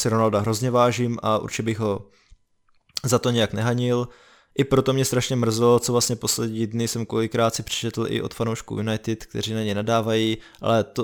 si Ronalda hrozně vážím a určitě bych ho za to nějak nehanil, i proto mě strašně mrzelo, co vlastně poslední dny jsem kolikrát si přečetl i od fanoušků United, kteří na ně nadávají, ale to